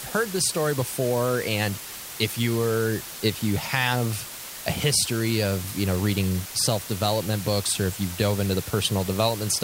heard this story before. And if you were, if you have a history of you know reading self development books, or if you've dove into the personal development